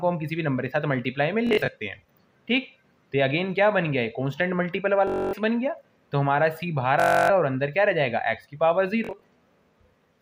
को हम किसी भी नंबर के साथ मल्टीप्लाई में ले सकते हैं ठीक तो अगेन क्या बन गया है कॉन्स्टेंट मल्टीपल वाला केस बन गया तो हमारा सी बाहर और अंदर क्या रह जाएगा एक्स की पावर जीरो